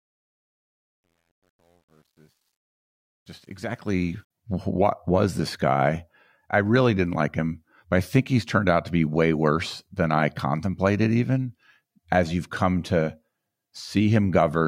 was theatrical versus just exactly what was this guy. I really didn't like him, but I think he's turned out to be way worse than I contemplated, even as you've come to see him govern,